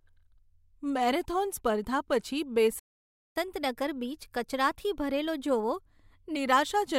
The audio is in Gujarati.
મેરેથોન સ્પર્ધા પછી બેસંત નગર બીચ કચરાથી ભરેલો જોવો નિરાશાજનક